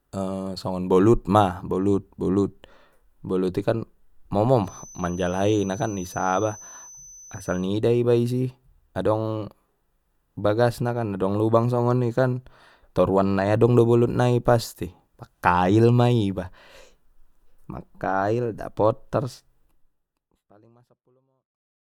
songon bolut ma bolut bolut boluti kan momo manjalai na kan i saba asal nida iba isi adong bagasna kan adong lubang songoni kan toruan nai adong do bolut nai pasti kail ma iba, makkail dapot tar paling ma sapulu monit